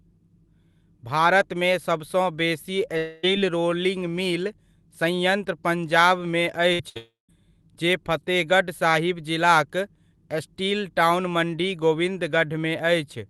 भारतमे सबसँ बेसी स्टील रोलिंग मिल संयंत्र पंजाबमे अछि, जे फतेहगढ़ साहिब जिलाक 'स्टील टाउन' मंडी गोविंदगढ़मे अछि।